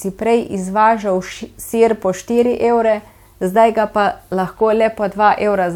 si prej izvažal sir po štiri evre, zdaj ga pa lahko le po dva evra